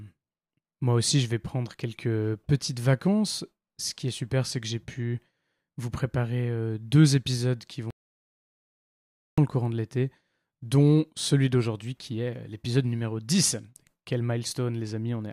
moi aussi, je vais prendre quelques petites vacances. Ce qui est super, c'est que j'ai pu vous préparer deux épisodes qui vont le courant de l'été dont celui d'aujourd'hui qui est l'épisode numéro 10. Quel milestone les amis, on est